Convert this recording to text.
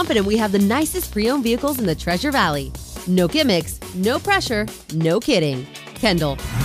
confident we have the nicest pre-owned vehicles in the Treasure Valley. No gimmicks, no pressure, no kidding. Kendall.